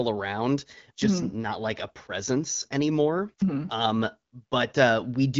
around, just mm-hmm. not like a presence anymore. Mm-hmm. Um, but uh, we